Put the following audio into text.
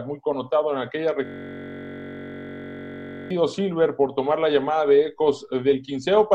muy connotado en aquella región. querido Silver, por tomar la llamada de Ecos del Quinceo